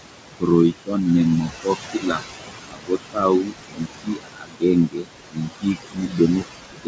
Koroito ne mo bo kila ako tau eng chi agenge eng bik milionit agenge